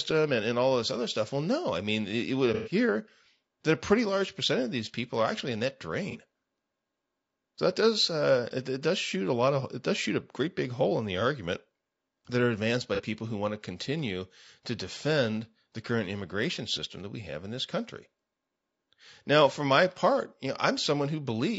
system and, and all this other stuff. Well, no, I mean, it, it would appear that a pretty large percent of these people are actually in that drain. So that does uh, it, it does shoot a lot of it does shoot a great big hole in the argument that are advanced by people who want to continue to defend the current immigration system that we have in this country. Now, for my part, you know, I'm someone who believes